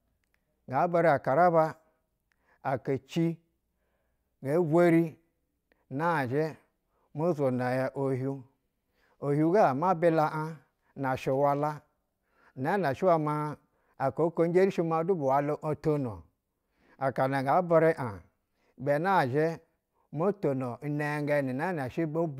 ngaa bɛrɛ akaraba, aka ci ngɛ vwɛr nazhɛ mo zwono ya ohiu. Ohiu gama bila ab na shi wala naana shɛ wɛ ma aka oko nerish, du maa ho obtonu-o akana nga bɛrɛ ah ibɛ nazhɛ moto inɛnɛgɛni nɛɛnɛ shɛ ohio